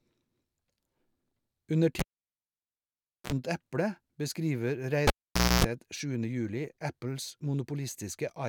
Under råttent eple" beskriver Reidar Spigseth 7. juli Apples monopolistiske